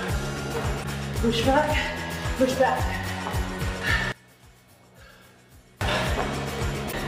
Push back, push back.